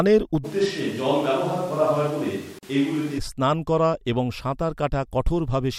পানের উদ্দেশ্যে জল ব্যবহার করা হয় বলে এগুলিতে স্নান করা এবং সাঁতার কাটা কঠোরভাবে